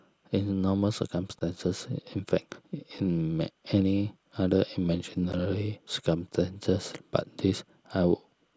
in normal circumstances in fact in any other imaginary circumstances but this I would